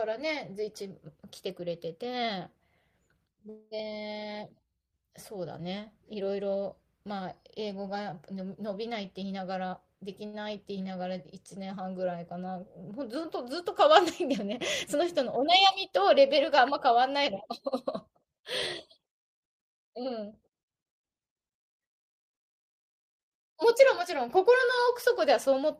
らね、随一来てくれてて、で、そうだね。いろいろ、まあ、英語がの伸びないって言いながら、できないって言いながら1年半ぐらいかな。もうずっとずっと変わんないんだよね。その人のお悩みとレベルがあんま変わんないの。うん。もちろんもちろん、心の奥底ではそう思っ